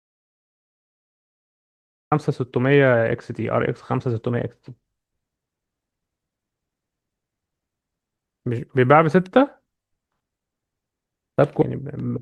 5600 اكس تي ار اكس 5600 اكس تي مش بيباع بستة طب كويس يعني ب-